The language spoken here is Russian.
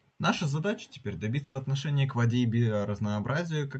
Наша задача теперь — добиться отношения к воде и биоразнообразию как